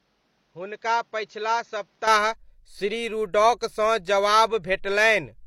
हुनका पछिला सप्ताह श्री रुडॉकसँ जवाब भेटलनि।